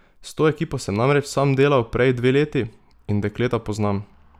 S to ekipo sem namreč sam delal prej dve leti in dekleta poznam.